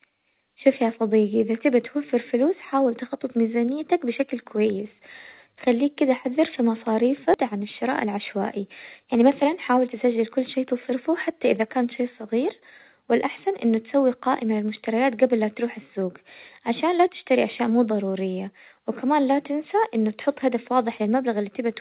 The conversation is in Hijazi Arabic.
شف يا صديقي غذا تبى توفر فلوس حاول تخطط ميزانيتك بشكل كويس، خليك كذا حذر في مصاريفك، عن الشراء العشوائي، يعني مثلا حاول تسجل كل شيء تصرفه حتى إذا كان شيء صغير، والاحسن انه تسوي قائمة للمشتريات قبل لتروح السوق عشان لا تشتري اشياء مو ضرورية، وكمان لا تنسى إنه تحط هدف واضح للمبلغ اللي تبي